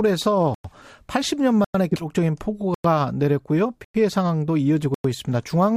서울에서 80년 만에 기록적인 폭우가 내렸고요. 피해 상황도 이어지고 있습니다.